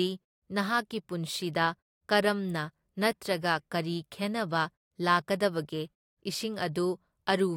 ꯅꯍꯥꯛꯀꯤ ꯄꯨꯟꯁꯤꯗ ꯀꯔꯝꯅ ꯅꯠꯇ꯭ꯔꯒ ꯀꯔꯤ ꯈꯦꯟꯅꯕ ꯂꯥꯛꯀꯗꯕꯒꯦ? ꯏꯁꯤꯡ ꯑꯗꯨ